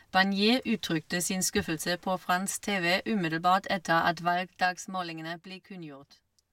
Barnier uttrykte sin skuffelse på fransk TV umiddelbart etter at valgdagsmålingene ble kunngjort.